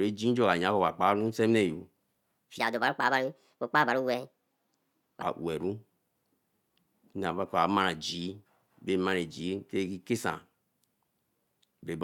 okpaba ni weeh wa oweru ba mai gee, ba mai agee, tin ki kesan